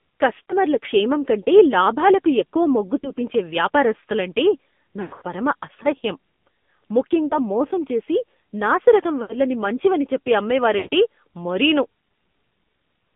కస్టమర్ల క్షేమంకంటే లాభాలకు ఎక్కువ మొగ్గు చూపించే వ్యాపారస్తులంటే నాకు పరమ అసహ్యం. ముఖ్యంగా మోసంచేసి నాసిరకం వైర్లని మంచివని చెప్పి అమ్మేవారంటే మరీనూ.